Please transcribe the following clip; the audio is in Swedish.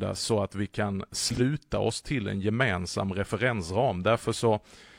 så att vi kan sluta oss till en gemensam referensram. Därför så